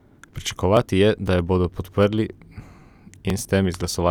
Pričakovati je, da jo bodo podprli in s tem izglasovali